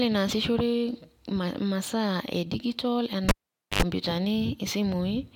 naasishore masaa edijitol enaa nkompitani, isimui